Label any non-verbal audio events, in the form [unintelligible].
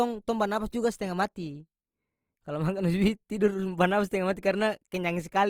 tong- tong banapas juga stenga mati kalo makan [laughs] kasbi tidor [unintelligible] banapas stenga mati karena kenyang sekali